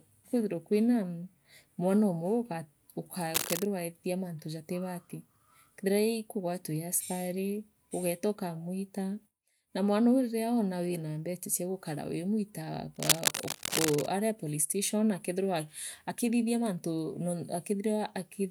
kwithirwe kwira mwanoomwe uka ukeethirwa eetrithia mantu jatibati keethira ii kugwatwa ii askari ugeeta ukamwitaa na mwanou riria oona wira mbecha chiagukare wimwitaa aa aau u aria police station akethirwa akithithia mantu noo akethirwa